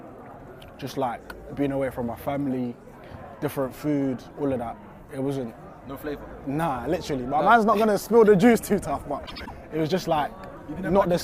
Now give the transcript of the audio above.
just like being away from my family, different food, all of that, it wasn't. No flavour? Nah, literally. My no. man's not gonna spill the juice too tough, but it was just like, not the